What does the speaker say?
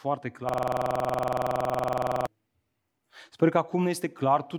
foarte clar Sper că acum ne este clar